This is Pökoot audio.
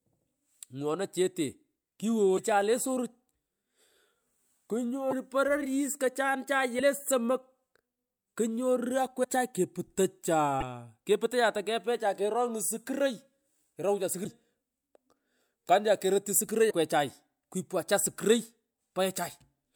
kugh ngunoch chete kighaghay chay le soruch kumung uuh kunyoru pororis kachari chaye be somok kunyoru akwechay keputacha aah leputocha takepecha karan sukuroy iii kerangucha sukuroy iii puanacha kerotyu sukuroy akweth kwipu acha sukuroy iii paghechay nghh